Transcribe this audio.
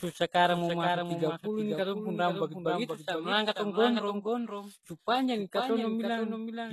su sakarang mo maso tiga puluh ni katong pung rambu bagitu-bagitu sa. Mlahan katong gondrong. Su panjang ni katong dong bilang